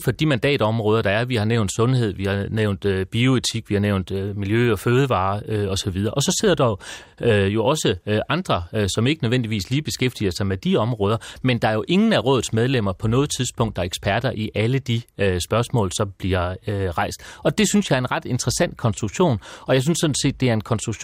for de mandatområder, der er. Vi har nævnt nævnt sundhed, vi har nævnt øh, bioetik, vi har nævnt øh, miljø og fødevare øh, osv. Og så sidder der øh, jo også øh, andre, øh, som ikke nødvendigvis lige beskæftiger sig med de områder, men der er jo ingen af rådets medlemmer på noget tidspunkt, der er eksperter i alle de øh, spørgsmål, som bliver øh, rejst. Og det synes jeg er en ret interessant konstruktion, og jeg synes sådan set, det er en konstruktion,